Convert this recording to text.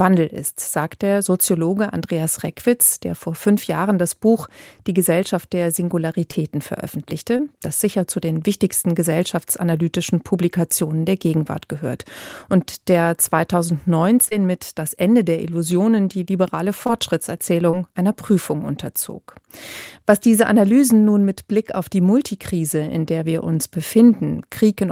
Wandel ist, sagt der Soziologe Andreas Reckwitz, der vor fünf Jahren das Buch Die Gesellschaft der Singularitäten veröffentlichte, das sicher zu den wichtigsten gesellschaftsanalytischen Publikationen der Gegenwart gehört und der 2019 mit Das Ende der Illusionen die liberale Fortschrittserzählung einer Prüfung unterzog. Was diese Analysen nun mit Blick auf die Multikrise, in der wir uns befinden, Krieg in